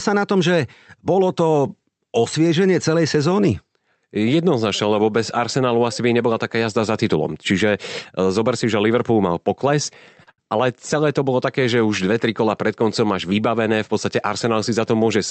sa na tom, že bolo to osvieženie celej sezóny? Jednoznačne, lebo bez Arsenalu asi by nebola taká jazda za titulom. Čiže e, zober si, že Liverpool mal pokles, ale celé to bolo také, že už dve, tri kola pred koncom máš vybavené, v podstate Arsenal si za to môže